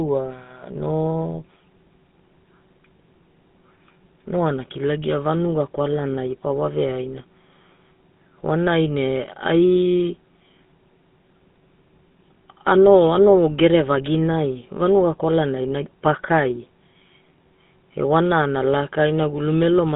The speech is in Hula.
wa no ana kilagia vanuga kwalanai pa wa veaina. Wanai ne ai ano gerevaginai. Vanuga kwalanai na pakai. Ne Wanana laka inagulu, melo